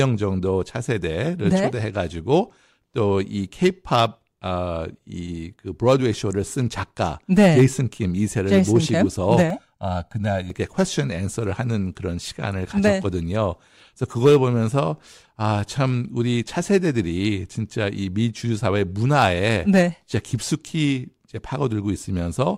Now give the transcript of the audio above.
정도 차세대를 네. 초대해 가지고 또 이 케이팝 아, 이 그 브로드웨이 쇼를 쓴 작가 네. 제이슨 킴이세를 제이슨 모시고서 네. 아, 그날 이렇게 퀘스천 앤서를 하는 그런 시간을 네. 가졌거든요. 네. 그래서 그걸 보면서 아, 참 우리 차세대들이 진짜 이미주주 사회 문화에 네. 진짜 깊숙이 이제 파고들고 있으면서